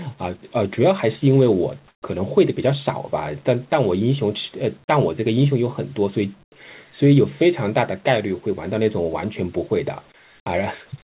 啊呃，主要还是因为我可能会的比较少吧，但但我英雄吃呃，但我这个英雄有很多，所以所以有非常大的概率会玩到那种我完全不会的啊，然